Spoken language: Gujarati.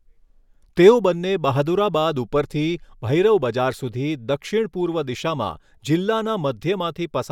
તેઓ બંને બહાદુરાબાદ ઉપરથી ભૈરવ બજાર સુધી દક્ષિણ પૂર્વ દિશામાં જિલ્લાના મધ્યમાંથી